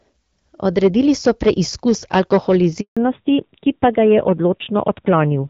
Odredili so preizkus alkoholiziranosti, ki pa ga je odločno odklonil.